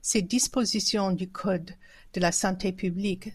Ces dispositions du code de la santé publique